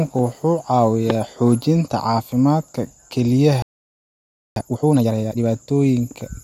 wuxuu caawiyaa xoojinta caafimaadka kelyaha wuxuuna yareeyaa dhibaatooyinka